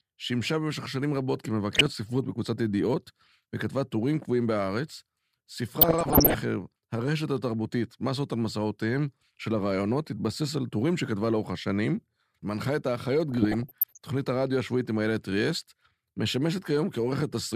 שימשה במשך שנים רבות כמבקרת ספרות בקבוצת ידיעות, וכתבה טורים קבועים בהארץ, ספרה רב המכר, הרשת התרבותית, מסות על מסעותיהם של הרעיונות, התבסס על טורים שכתבה לאורך השנים, מנחה את האחיות גרים, תוכנית הרדיו השבועית עם איילת טריאסט, משמשת כיום כעורכת תסריט